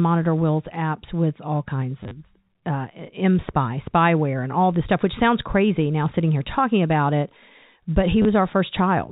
monitor Will's apps with all kinds of uh, mSpy, spyware, and all this stuff, which sounds crazy now sitting here talking about it. But he was our first child.